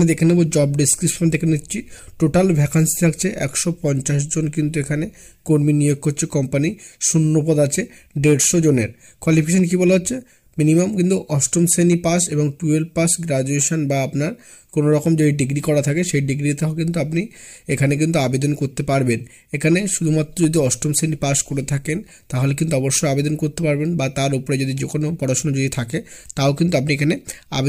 দেখে নেব job description দেখে নিচ্ছি টোটাল ভ্যাকান্সি থাকছে একশো পঞ্চাশ জন কিন্তু এখানে কর্মী নিয়োগ করছে কোম্পানি শূন্য পদ আছে দেড়শো জনের কোয়ালিফিকেশান কী বলা হচ্ছে মিনিমাম কিন্তু অষ্টম শ্রেণী পাস এবং টুয়েলভ পাস গ্রাজুয়েশন বা আপনার কোনো রকম যদি ডিগ্রি করা থাকে সেই ডিগ্রিতেও কিন্তু আপনি এখানে কিন্তু আবেদন করতে পারবেন এখানে শুধুমাত্র যদি অষ্টম শ্রেণী পাস করে থাকেন তাহলে কিন্তু অবশ্যই আবেদন করতে পারবেন বা তার উপরে যদি যে কোনো পড়াশুনো যদি থাকে তাও কিন্তু আপনি এখানে